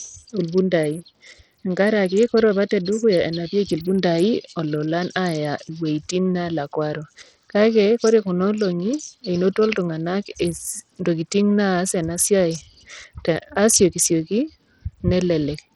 irpundai tenkaraki ore te dukuya enapieki irpundai ololan aaya iwoitin naalakuaro. Kake kore kuna olong'i, enoto iltung'anak ees ntokitin naas ena siai te asiokisioki nelelek